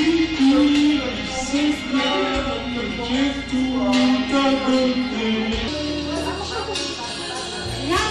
Gana, e sempre, projeto, muita bandeira.